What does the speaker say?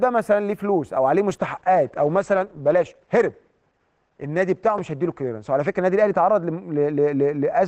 ده مثلا ليه فلوس او عليه مستحقات او مثلا بلاش هرب النادي بتاعه مش هديله كليرنس وعلى فكره النادي الاهلي تعرض لازمه